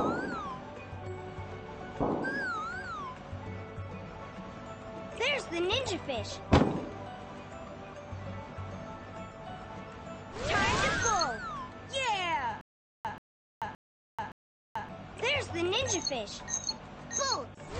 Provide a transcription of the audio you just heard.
Ninja fish. Time to pull. Yeah! There's the ninja fish. Pull!